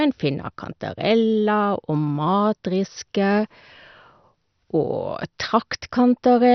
en finne kantareller og matriske og traktkantarell.